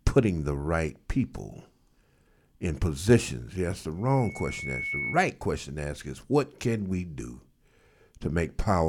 putting the right people in positions. Yeah, that's the wrong question to ask. The right question to ask is what can we do to make power